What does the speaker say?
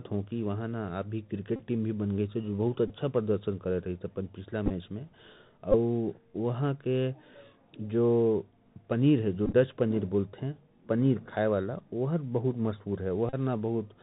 वहां cricket team बनी है, जो बहुत अच्छा प्रदर्शन कर रही है। और वहां का पनीर बहुत मशहूर है, देश-विदेश